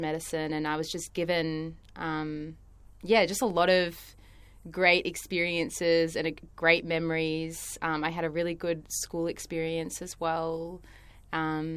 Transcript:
medicine. And I was just given, um, yeah, just a lot of great experiences and great memories. Um, I had a really good school experience as well um,